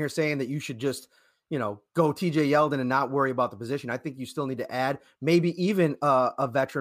here saying that you should just, you know, go TJ Yeldon and not worry about the position. I think you still need to add maybe even a, a veteran